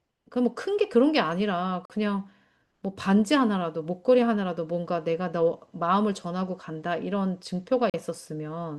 그 뭐 큰 게 그런 게 아니라 그냥 뭐 반지 하나라도 목걸이 하나라도 뭔가 내가 너 마음을 전하고 간다 이런 증표가 있었으면